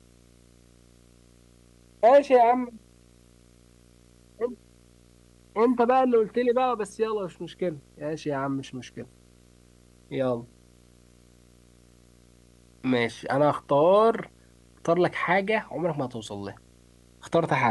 ماشي يا عم انت انت بقى اللي قلت لي بقى بس يلا مش مشكلة ماشي يا عم مش مشكلة يلا ماشي انا هختار اختار لك حاجة عمرك ما هتوصل لها اخترت